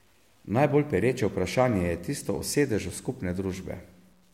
Najbolj pereče vprašanje je tisto o sedežu skupne družbe.